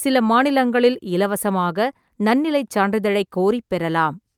சில மாநிலங்களில் இலவசமாக நன்னிலைச் சான்றிதழை கோரிப் பெறலாம்.